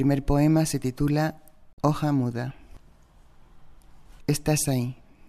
primer poema se titula Hoja Muda. Estás ahí.